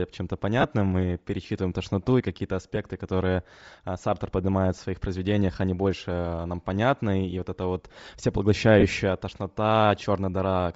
чем-то понятным, мы перечитываем «Тошноту», и какие-то аспекты, которые а, Сартер поднимает в своих произведениях, они больше а, нам понятны. И вот эта вот всепоглощающая тошнота, черная дыра,